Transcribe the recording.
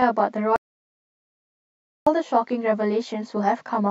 about the royal the shocking revelations will have come